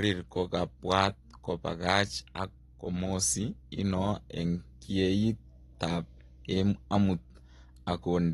kokapwat kopakach ak komosi ino en kyeyit ap amut ak